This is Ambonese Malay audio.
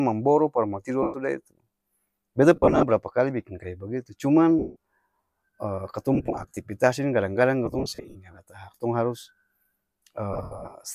mamboro par mo tidor suda itu, beta perna berapa kali biking kaya begitu, cuman katong pung aktipitas ini kadang-kadang katong seng inga kata katong harus,